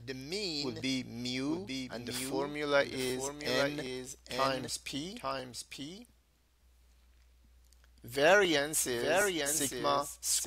the mean will be mu and the formula is n times P. Variance is sigma